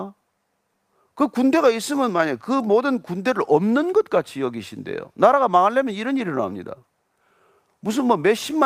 그 군대가 있으면 만약 그 모든 군대를 없는 것 같이 여기신대요. 나라가 망하려면 이런 일이 일어납니다. 무슨 뭐 몇십만